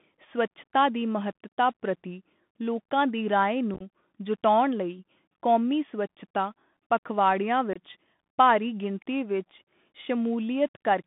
ਸਵੱਛਤਾ ਦੀ ਮਹੱਤਤਾ ਪ੍ਰਤੀ ਲੋਕਾਂ ਦੀ ਰਾਏ ਨੂੰ ਜੁਟਾਉਣ ਲਈ, ਕੌਮੀ ਸਵੱਛਤਾ ਪਖਵਾੜਿਆਂ ਵਿੱਚ ਭਾਰੀ ਗਿਣਤੀ ਵਿੱਚ ਸ਼ਮੂਲੀਅਤ